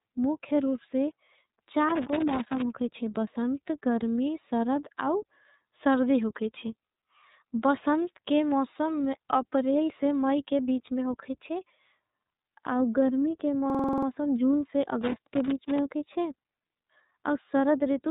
मुख्यरूप से चार गो मौसम होगे शे बसंत। गर्मी सरद और सरदी होगे शे बसंत के मौसम अपरेल। से माय के बीच में होगे शे गर्मी के मौसम जून से अगस्त। के बीच में होगे शे और सरद रितू